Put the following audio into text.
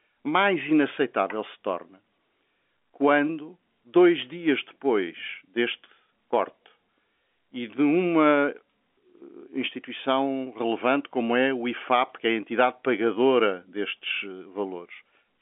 Mais inaceitável se torna quando, dois dias depois deste corte e de uma eh, instituição relevante como é o IFAP, que é a entidade pagadora destes eh, valores,